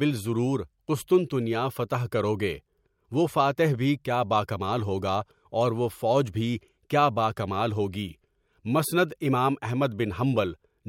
بالضرور قسطنطنیہ فتح کرو گے، وہ فاتح بھی کیا باکمال ہوگا اور وہ فوج بھی کیا باکمال ہوگی مسند امام احمد بن حنبل،